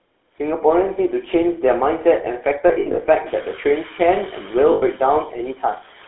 Singaporeans need to change their mindset and factor in the fact that the trains can and will break down anytime